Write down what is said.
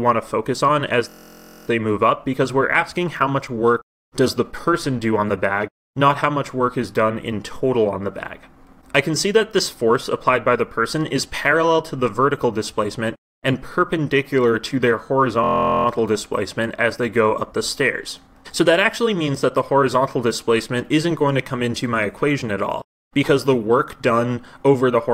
want to focus on as they move up because we're asking how much work does the person do on the bag, not how much work is done in total on the bag. I can see that this force applied by the person is parallel to the vertical displacement and perpendicular to their horizontal displacement as they go up the stairs. So that actually means that the horizontal displacement isn't going to come into my equation at all, because the work done over the